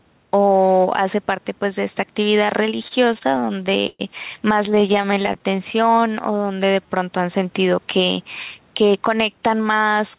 o hace parte pues de esta actividad religiosa donde más le llame la atención o donde de pronto han sentido que, que conectan más